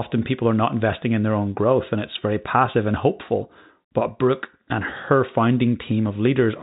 Often people are not investing in their own growth and it's very passive and hopeful. But Brooke and her founding team of leaders